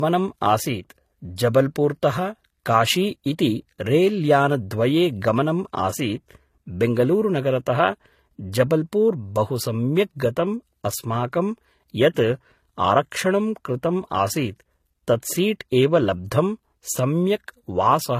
गमनम् आसीत् जबलपूर्तः काशी इति रैल्यानद्वये गमनम् आसीत् बेङ्गलुरुनगरतः जबलपूर् बहु सम्यक् गतम् अस्माकं यत् आरक्षणं कृतम् आसीत् तत् सीट् एव लब्धम् सम्यक् वासः